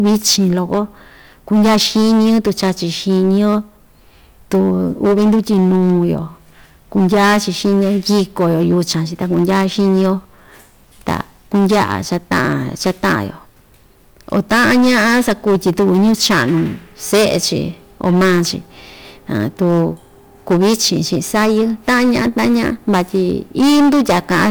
vichin loko kundyaa xiñi‑yo tu chachi xiñi‑yo tu u'vi ndutyinu‑yo kundyaa‑chi xiñi‑yo ndyiko‑yo yuchan‑chi ta kundyaa xiñi‑yo ta kundya'a cha ta'a cha ta'an‑yo o ta'an ña'a sakutyi tuku ñɨvɨ cha'nu se'e‑chi o maa‑chi tuu kuvichin chi'i sayɨ ta'an ña'a ta'an ña'a vatyi ií ndutya ka'an‑chi